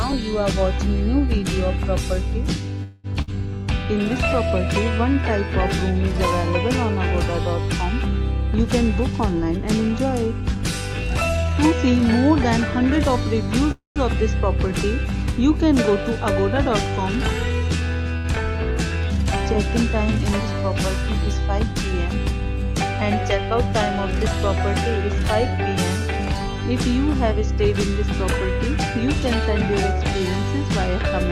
now you are watching new video of property. In this property, one type of room is available on agoda.com. You can book online and enjoy it. To see more than 100 of reviews of this property, you can go to agoda.com. Check-in time in this property is 5 pm and check-out time of this property is 5 pm if you have stayed in this property, you can send your experiences via